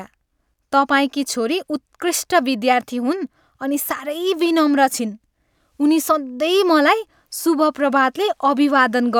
तपाईँकी छोरी उत्कृष्ट विद्यार्थी हुन् अनि साह्रै विनम्र छिन्। उनी सधैँ मलाई शुभ प्रभातले अभिवादन